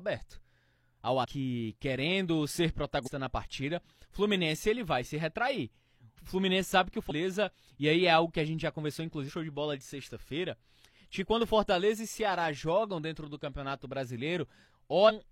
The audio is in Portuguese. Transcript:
aberto. Ao ataque, querendo ser protagonista na partida, Fluminense ele vai se retrair. Fluminense sabe que o Fortaleza, e aí é algo que a gente já conversou inclusive show de bola de sexta-feira, de quando Fortaleza e Ceará jogam dentro do Campeonato Brasileiro, olham